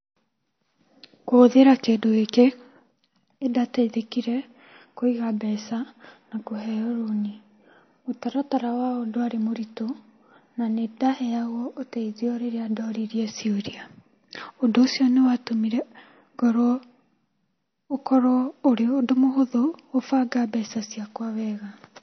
Kũhũthĩra kĩndũgĩkĩ gĩkĩ, nĩndateithĩkire kũiga mbeca na kũheo rũni. Mũtaratara wao ndwarĩ mũritũ, na nĩ ndaheagwo ũteithio rĩrĩa ndoririe ciũria. ũndũ ũcio nĩwatũmire ngorwo, ũkorwo wĩ ũndũ mũhũthũ gũbanga indo ciakwa wega.